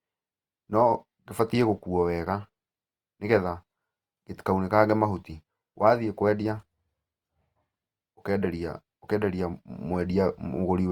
No kĩbatiĩ gũkuo wega, nĩgetha gĩtikaunĩkange mahuti. Wathiĩ kwendia ũkenderia ũkenderia mwendia mũgũri